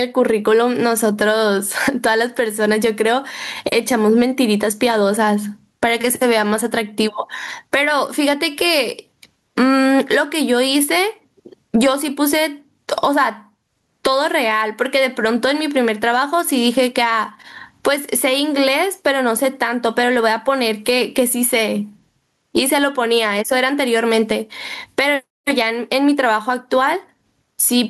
el currículum nosotros, todas las personas, yo creo, echamos mentiritas piadosas para que se vea más atractivo. Pero fíjate que mm, lo que yo hice, yo sí puse, o sea, todo real, porque de pronto en mi primer trabajo sí dije que, ah, pues sé inglés, pero no sé tanto, pero le voy a poner que, que sí sé y se lo ponía, eso era anteriormente. Pero ya en, en mi trabajo actual, sí